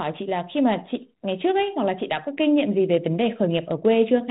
hỏi chị là khi mà chị ngày trước ấy hoặc là chị đã có kinh nghiệm gì về vấn đề khởi nghiệp ở quê chưa